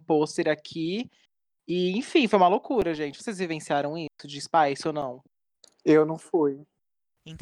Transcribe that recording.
pôster aqui. E, enfim, foi uma loucura, gente. Vocês vivenciaram isso de Spice ou não? Eu não fui. Então,